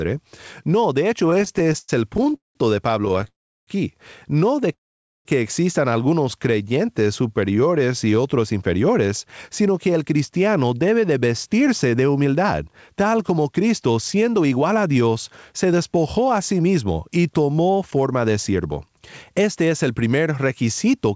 No, de hecho este es el punto de Pablo aquí. No de que existan algunos creyentes superiores y otros inferiores, sino que el cristiano debe de vestirse de humildad, tal como Cristo, siendo igual a Dios, se despojó a sí mismo y tomó forma de siervo. Este es el primer requisito